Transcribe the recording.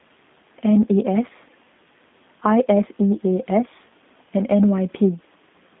N E S I S E A S and N Y P